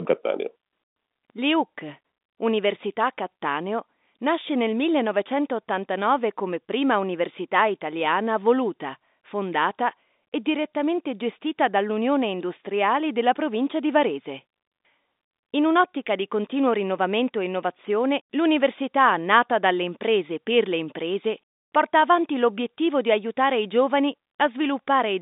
Cattaneo. Liuc, Università Cattaneo, nasce nel 1989 come prima università italiana voluta, fondata e direttamente gestita dall'Unione Industriali della provincia di Varese. In un'ottica di continuo rinnovamento e innovazione, l'università, nata dalle imprese per le imprese, porta avanti l'obiettivo di aiutare i giovani a sviluppare